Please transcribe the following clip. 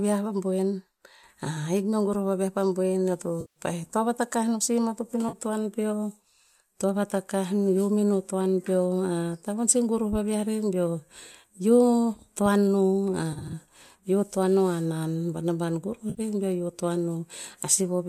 vaviah pa boen, hik beo goroh vaviah pa boen oe to, pa'ih toa vatakah no sih, matop ino toan peo, toa vatakah, yio vatakah meno toan peo. Tavon sih goroh vaviah rer beo yio toan no yio toan no hanan ba naban goroh rer beo yio toan no. Asivo